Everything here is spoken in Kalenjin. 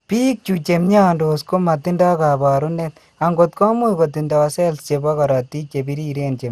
Biik chu che mnyandos ko matindo kaabarunet, ang'ot komuch kotindo cells che po korotiik che biriren che